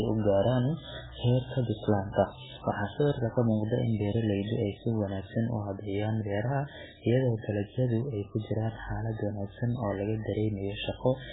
u gaaraan heerka bislaanta. Waxaa sawirka ka muuqda in beeraleydu ay si wanaagsan u habeeyeen beeraha, iyadoo dalagyadu ay ku jiraan xaalad wanaagsan oo laga dareemayo shaqo